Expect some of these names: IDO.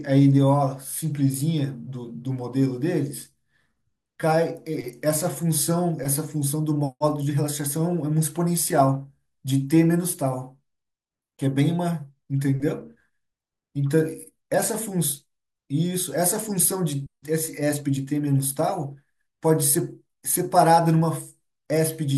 a IDO simplesinha do, do modelo deles, cai eh, essa função, essa função do modo de relaxação é um exponencial de t menos tal, que é bem uma, entendeu? Então, essa função isso, essa função de esse esp de t menos tal pode ser separada numa esp de